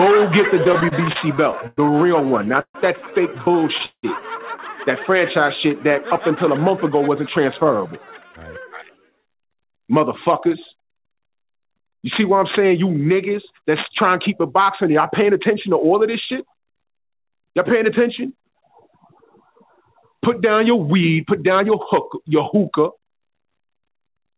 Go get the WBC belt, the real one, not that fake bullshit, that franchise shit that up until a month ago wasn't transferable. Right. Motherfuckers. You see what I'm saying? You niggas that's trying to keep it boxing. Y'all paying attention to all of this shit? Y'all paying attention? Put down your weed, put down your hook, your hookah.